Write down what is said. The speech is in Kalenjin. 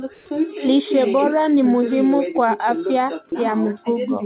Lishe bora ni muhimu kwa afya ya mifugo.